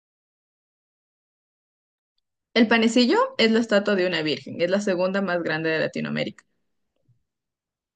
El panecillo es la estatua de una virgen, es la segunda más grande de Latinoamérica.